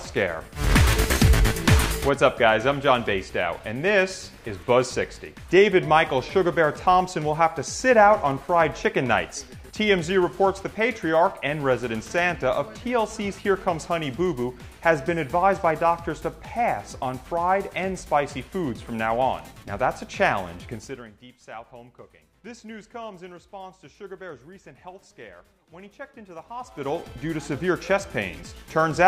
scare. What's up guys, I'm John Basedow, and this is Buzz 60. David Michael Sugar Bear Thompson will have to sit out on fried chicken nights. TMZ reports the patriarch and resident Santa of TLC's Here Comes Honey Boo Boo has been advised by doctors to pass on fried and spicy foods from now on. Now that's a challenge considering Deep South home cooking. This news comes in response to Sugar Bear's recent health scare when he checked into the hospital due to severe chest pains. Turns